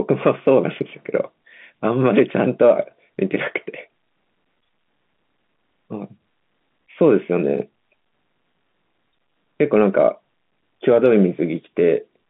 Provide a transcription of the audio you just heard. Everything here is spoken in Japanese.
僕もそうなんですけど、あんまりちゃんとは見てなくて。はい、そうですよね。結構なんか、際どい水着着て、